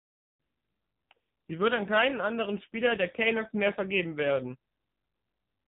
Sie wird an keinen anderen Spieler der Canucks mehr vergeben werden.